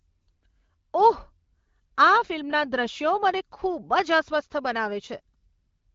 ઓહ! આ ફિલ્મમાંના દ્રશ્યો મને ખૂબ જ અસ્વસ્થ બનાવે છે.